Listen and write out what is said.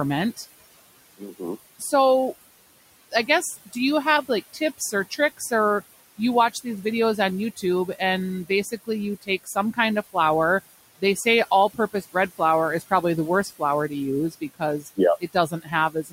ferment. Mm-hmm. So I guess do you have like tips or tricks or you watch these videos on YouTube and basically you take some kind of flour. They say all purpose bread flour is probably the worst flour to use because yeah. it doesn't have as